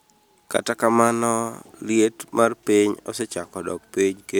Katakamano, liet mar piny osechako dok piny